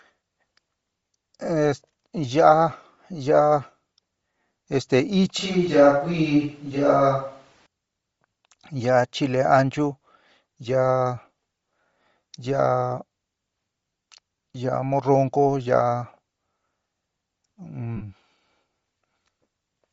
yaá yaá este íchí, yaá kuí, yaá yaá chile anchú. yaá yaá yaá morronco yaá.